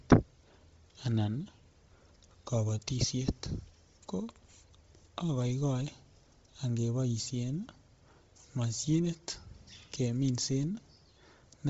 anan kabatisiet ko agoegoe angeboisien mashinit keminsen